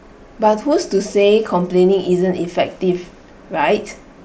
but who's to say complaining isn't effective right